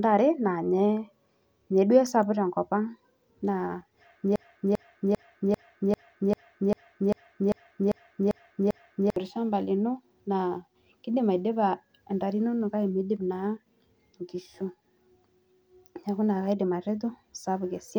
oontare naa ninye duo esapuk tenkopang naa ninye ino naa kiidim aitosha intare inonok kake miidip naa nkishu. Neeku ina ake aaidim atejo, sapuk esiai